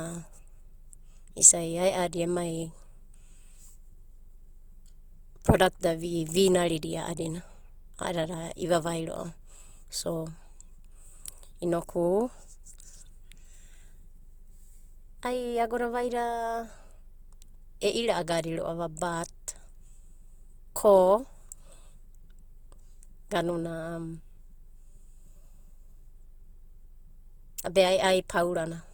isa'i ae'adi emai prodak da vinarida a'adina a'adada ivavai ro'ava. inoku ai agoda vaida e'ira'a gadi ro'ava badina bat ko be ai paurana,